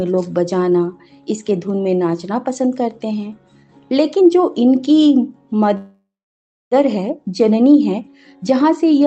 लोग बजाना इसके धुन में नाचना पसंद करते हैं लेकिन जो इनकी मदर है जननी है जहाँ से यह